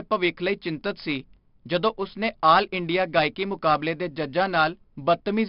ਭਵਿੱਖ ਲਈ ਚਿੰਤਤ ਸੀ ਜਦੋਂ ਉਸ ਨੇ ਆਲ ਇੰਡੀਆ ਗਾਇਕੀ ਮੁਕਾਬਲੇ ਦੇ ਜੱਜਾਂ ਨਾਲ ਬਦਤਮੀਜੀ